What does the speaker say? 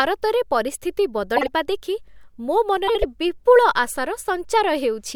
ଭାରତରେ ପରିସ୍ଥିତି ବଦଳିବା ଦେଖି ମୋ ମନରେ ବିପୁଳ ଆଶାର ସଞ୍ଚାର ହେଉଛି।